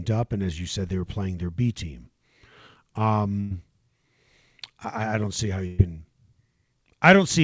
up. And as you said, they were playing their B team. Um, I, I don't see how you can. I don't see